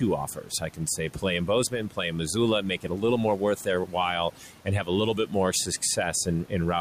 two offers. I can say play in Bozeman, play in Missoula, make it a little more worth their while, and have a little bit more success in, in